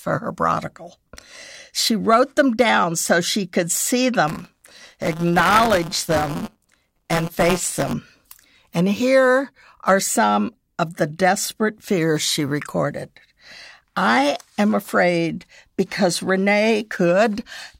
for her prodigal. She wrote them down so she could see them, acknowledge them, and face them. And here are some of the desperate fears she recorded. I am afraid because Renee could